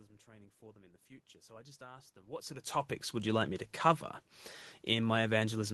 training for them in the future. So I just asked them, what sort of topics would you like me to cover in my evangelism